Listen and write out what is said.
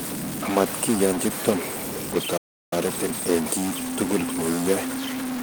amatkiyonchi Tom kotoretin eng kiy tugul neiyoe